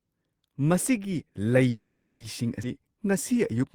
ꯃꯁꯤꯒꯤ ꯂꯩꯁꯤꯡ ꯑꯁꯤ ꯉꯁꯤ ꯑꯌꯨꯛ